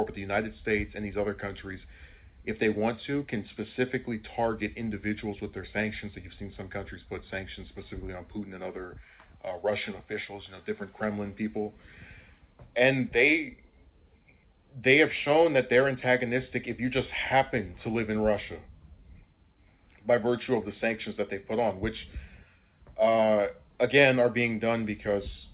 but the United States and these other countries, if they want to, can specifically target individuals with their sanctions. So you've seen some countries put sanctions specifically on Putin and other uh, Russian officials, you know, different Kremlin people, and they they have shown that they're antagonistic if you just happen to live in Russia by virtue of the sanctions that they put on, which. Uh, again, are being done because